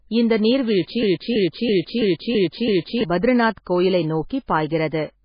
இந்த நீர்வீழ்ச்சி பத்ரிநாத் கோயிலை நோக்கி பாய்கிறது.